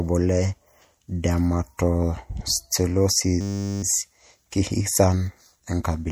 le Dermatoosteolysis kirghizian enkabila?